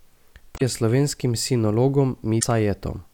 je s slovenskim sinologom Sajetom.